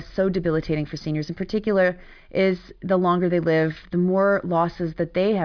so debilitating for seniors in particular is the longer they live, the more losses that they have